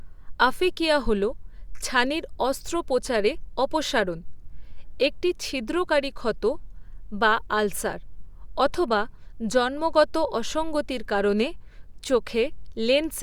aphakia হল ছানির অস্ত্রোপচারে অপসারণ, একটি ছিদ্রকারী ক্ষত বা আলসার, অথবা জন্মগত অসঙ্গতির কারণে চোখে লেন্সের